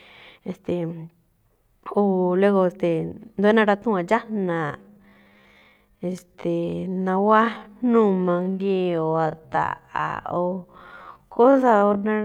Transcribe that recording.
E̱ste̱e̱, o luego, ste̱e̱, ndo̱ó narathúu̱n a̱dxáꞌna̱aꞌ, e̱ste̱e̱ naguájnúu̱ mangii̱n, o a̱ta̱ꞌa̱a̱. O kósa̱